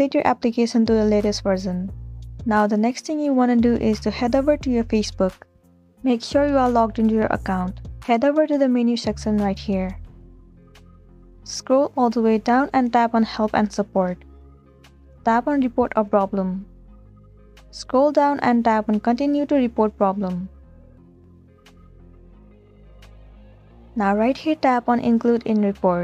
your application to the latest version. Now the next thing you want to do is to head over to your Facebook. Make sure you are logged into your account. Head over to the menu section right here. Scroll all the way down and tap on Help and Support. Tap on Report a Problem. Scroll down and tap on Continue to report problem. Now right here tap on Include in report.